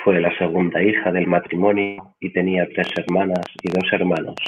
Fue la segunda hija del matrimonio y tenía tres hermanas y dos hermanos.